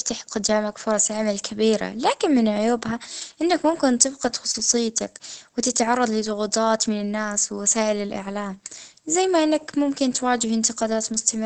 لك اه هلبا أبواب وفرص سواء في الخدمة ولا في الحياة اليومية، اه تنجم توصل اه توصل صوتك للملايين وتأثر فيهم إيجابيا، عيوبها الخصوصية تولي معدومة والناس تحب تعرف كل حاجة عليك اه تلجى روحك ديما تحت ضغط باش ترضي جمهورك، الإنتقاد والإشارات